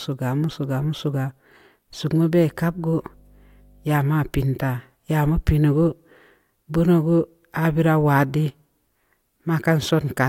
suuga-suuga-suuga suuna bə kap gue ya ma piim tar ya mu pii nugue a bera wade makan suun kan